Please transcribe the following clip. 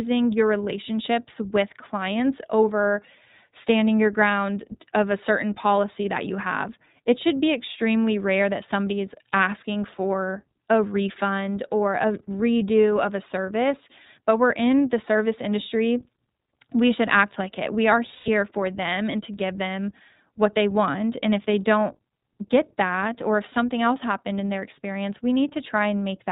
your relationships with clients over standing your ground of a certain policy that you have it should be extremely rare that somebody is asking for a refund or a redo of a service, but we're in the service industry. We should act like it. We are here for them and to give them what they want. And if they don't get that, or if something else happened in their experience, we need to try and make